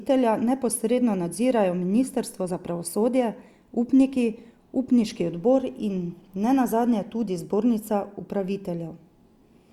neposredno nadzirajo ministrstvo za pravosodje, upniki, upniški odbor in ne nazadnje tudi zbornica upraviteljev.